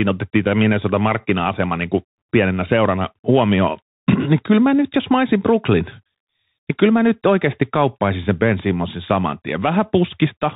siinä otettiin tämä Minnesota-markkina-asema niin kuin pienenä seurana huomioon. niin kyllä mä nyt, jos mä Brooklyn – niin kyllä mä nyt oikeasti kauppaisin sen Ben Simmonsin saman tien. Vähän puskista,